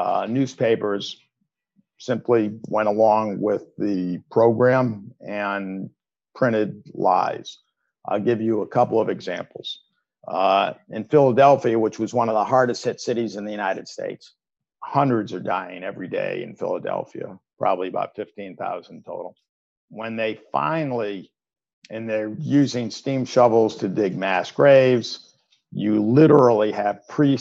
uh, newspapers simply went along with the program and printed lies. I'll give you a couple of examples. Uh, in Philadelphia, which was one of the hardest hit cities in the United States, hundreds are dying every day in Philadelphia, probably about 15,000 total. When they finally, and they're using steam shovels to dig mass graves, you literally have priests